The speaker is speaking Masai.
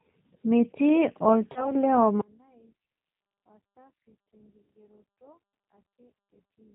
Metii oltau le Harmonize Wasafi tenkigeroto ake etii